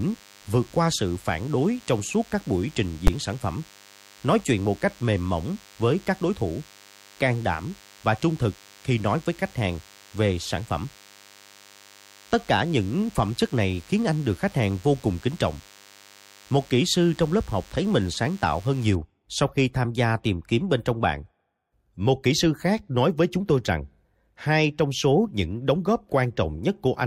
vượt qua sự phản đối trong suốt các buổi trình diễn sản phẩm, nói chuyện một cách mềm mỏng với các đối thủ, can đảm và trung thực khi nói với khách hàng về sản phẩm. Tất cả những phẩm chất này khiến anh được khách hàng vô cùng kính trọng. Một kỹ sư trong lớp học thấy mình sáng tạo hơn nhiều sau khi tham gia tìm kiếm bên trong bạn. Một kỹ sư khác nói với chúng tôi rằng, hai trong số những đóng góp quan trọng nhất của anh